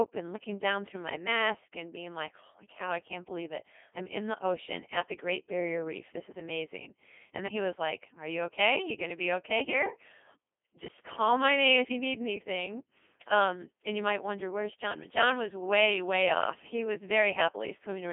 and looking down through my mask and being like, holy cow, I can't believe it. I'm in the ocean at the Great Barrier Reef. This is amazing. And then he was like, Are you okay? You going to be okay here? Just call my name if you need anything. Um, and you might wonder, where's John? John was way, way off. He was very happily swimming